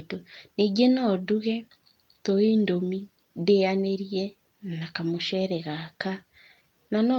tũtũ. Ningĩ no nduge tũ indomie ndĩanĩrie na kamũcere gaka na no